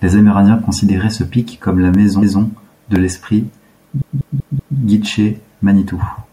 Les Amérindiens considéraient ce pic comme la maison de l'Esprit Gitche Manitou.